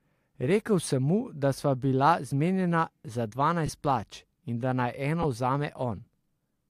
Rekel sem mu, da sva bila zmenjena za dvanajst plač in da naj eno vzame on.